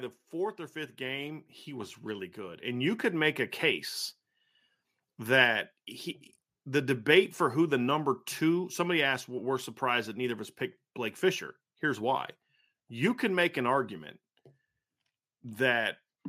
the fourth or fifth game, he was really good. And you could make a case that he the debate for who the number two somebody asked we're surprised that neither of us picked Blake Fisher. Here's why. You can make an argument that